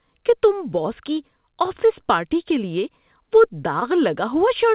کہ تم باس کی آفس پارٹی کے لیے وہ داغ لگا ہوا شرٹ